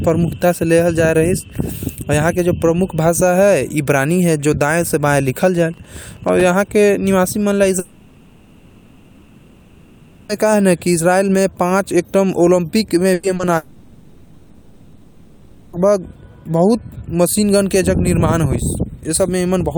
machine gun के निर्माण मन म एमन आगे के भाषा हिब्रू